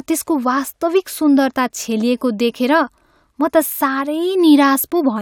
यसको वास्तविक सुन्दरता छेलिएको देखेर म त सारै निराश पो भएँ।